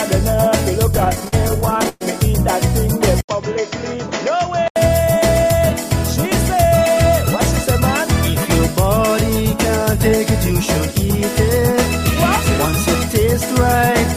eat it. Once it tastes right,